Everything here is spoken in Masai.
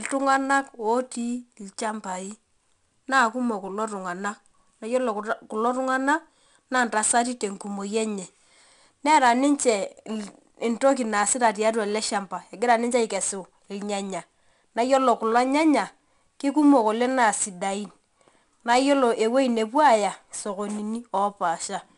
ltung'anak otiu lchambai nakumok kulo tung'anak, na iyolo kulo tung'anak na ntasati tenkumoi enye neeta ninche entoki naasita tiatua eleshamba egira ninche aikesu irnyanya, na iyolo kulo nyanya kekemok oleng na sidain, na iyolo ewoi napuo aya sokonini opaasha